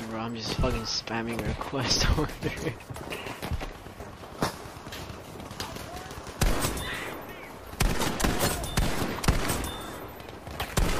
Bro, I'm just fucking spamming request order.